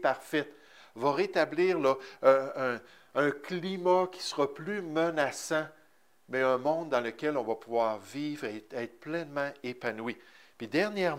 parfaite, va rétablir euh, un climat qui sera plus menaçant mais un monde dans lequel on va pouvoir vivre et être pleinement épanoui. Puis dernièrement,